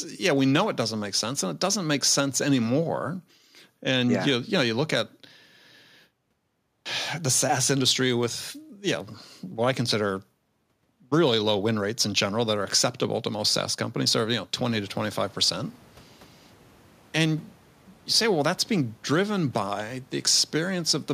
yeah we know it doesn't make sense and it doesn't make sense anymore and yeah. you, you know you look at the SaaS industry with you know, what I consider really low win rates in general that are acceptable to most SaaS companies of you know 20 to 25 percent and you say well that's being driven by the experience of the